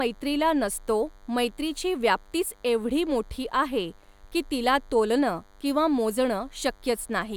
मैत्रीला नसतो मैत्रीची व्याप्तीच एवढी मोठी आहे की तिला तोलनं किंवा मोजण शक्यच नाही.